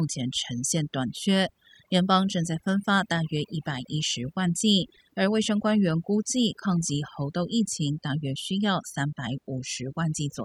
前呈现短缺，联邦正在分发大约一百一十万剂，而卫生官员估计抗击猴痘疫情大约需要三百五十万剂左